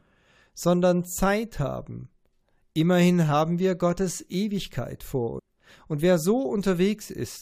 sondern Zeit haben, Immerhin haben wir Gottes Ewigkeit vor Und wer so unterwegs ist,